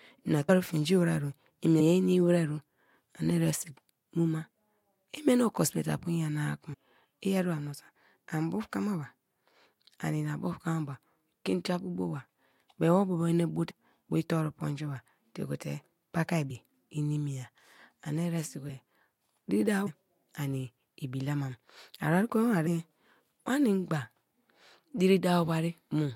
ina toru fingi warar o, en mie mie ye nimi irarari o ani eresi mu ma. I meni oko sme te apu nyana-a kuma i ereba menso ani bufakmaba, ani ina bufakmaba ke japu bote me bo me bo ine bote bo i toru poonjiba tiegote paka ye i nimiya; ani eresi gote diri da ani ibi la mam. Ari ekwen baraye ani wani gba diri da wari mu.